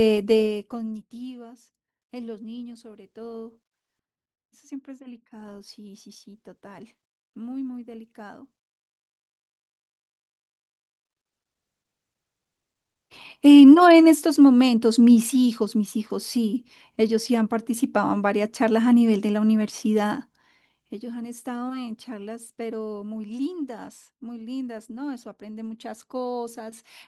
de cognitivas en los niños sobre todo. Eso siempre es delicado, sí, sí, sí, total. Muy, muy delicado. Eh, no en estos momentos, mis hijos, mis hijos sí, ellos sí han participado en varias charlas a nivel de la universidad. Ellos han estado en charlas, pero muy lindas, muy lindas, ¿no? Eso aprende muchas cosas.